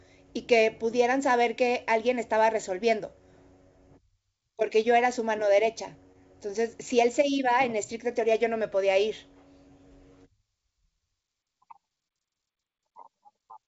y que pudieran saber que alguien estaba resolviendo. porque yo era su mano derecha. Entonces, si él se iba, en estricta teoría yo no me podía ir.